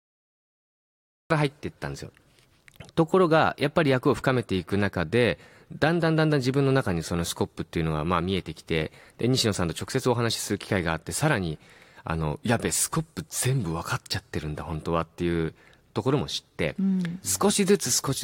ら入っていったんですよ。ところがやっぱり役を深めていく中でだんだんだんだん自分の中にそのスコップっていうのがまあ見えてきてで西野さんと直接お話しする機会があってさらにあのやべスコップ全部分かっちゃってるんだ本当はっていうところも知って、少しずつ少し